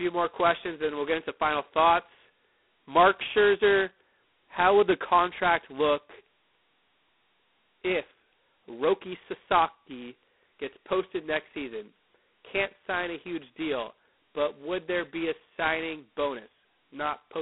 few more questions, then we'll get into final thoughts. Mark Scherzer, how would the contract look if Roki Sasaki gets posted next season? Can't sign a huge deal, but would there be a signing bonus, not